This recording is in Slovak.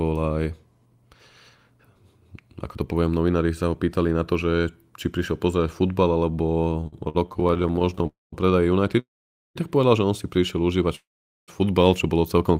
bol aj ako to poviem, novinári sa ho pýtali na to, že či prišiel pozerať futbal alebo rokovať o možnom predaji United, tak povedal, že on si prišiel užívať futbal, čo bolo celkom